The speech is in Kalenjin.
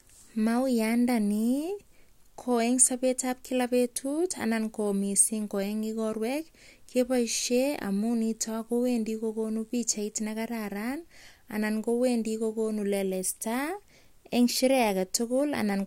Mauyandani ko en sobetab kila betut anan ko mising ko en igorwek keboishen amun nito kowendi kogonu pichait nekararan anan kowendi kogonu lelesta en sherehe agetugul anan